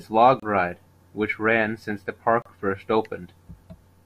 log ride, which ran since the park first opened.